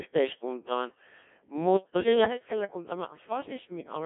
yhteiskuntaan, mutta sillä hetkellä kun tämä fasismi